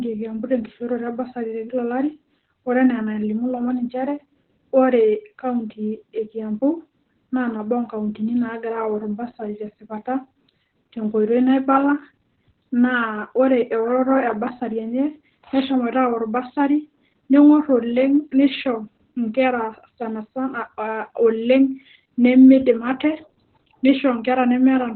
e kiambu tenkishooroto e bursary te kila olari ore enaa enalimu ilomon inchere ore county e kiambu naa nabo onkauntini nagira aworr bursary tesipata tenkoitoi naibala naa ore eoroto e bursary enye neshomoita aorr bursary ning'orr oleng nisho inkera sanasana uh oleng nemeidim ate nisho inkera nemeeta